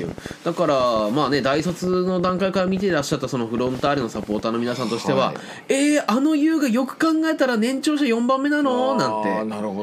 よ、うん、だからまあね大卒の段階から見ていらっしゃったそのフロンターレのサポーターの皆さんとしては、はい、えー、あの優がよく考えたら年長者4番目なのなんてなるほ